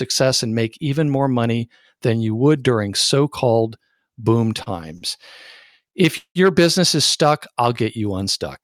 success and make even more money than you would during so called boom times. If your business is stuck, I'll get you unstuck.